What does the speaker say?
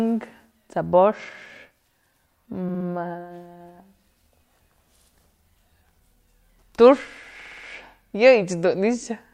t'sbox, mëd tu'ux yëyëch dun i'ixë.